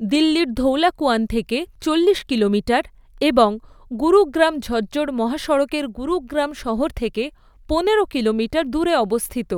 দিল্লির ধৌলাকুয়ান থেকে চল্লিশ কিলোমিটার এবং গুরুগ্রাম ঝজ্জর মহাসড়কের গুরুগ্রাম শহর থেকে পনেরো কিলোমিটার দূরে অবস্থিত।